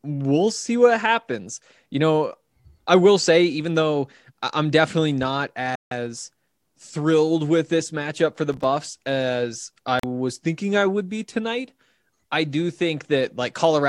we'll see what happens. You know, I will say, even though I'm definitely not as thrilled with this matchup for the Buffs as I was thinking I would be tonight, I do think that like